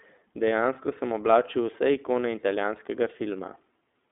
Dejansko sem oblačil vse ikone italijanskega filma.